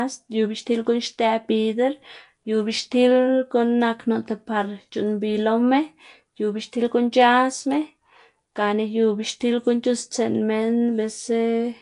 yu bixtil guꞌn xdëꞌ bidr, yu bixtil guꞌn nak noꞌnda par c̲h̲uꞌnn mbi loma, yu bixtil guꞌn c̲h̲asma gana yu bixtil guꞌn c̲h̲uꞌnnstsiꞌn minn biꞌltsa